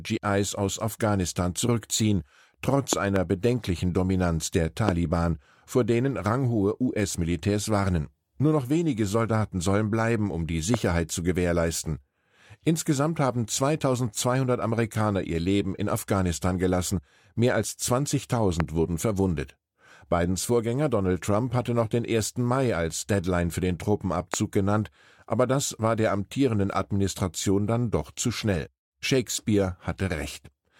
GIs aus Afghanistan zurückziehen, trotz einer bedenklichen Dominanz der Taliban, vor denen ranghohe US-Militärs warnen. Nur noch wenige Soldaten sollen bleiben, um die Sicherheit zu gewährleisten. Insgesamt haben 2200 Amerikaner ihr Leben in Afghanistan gelassen, mehr als 20.000 wurden verwundet. Bidens Vorgänger Donald Trump hatte noch den 1. Mai als Deadline für den Truppenabzug genannt, aber das war der amtierenden Administration dann doch zu schnell. Shakespeare hatte recht.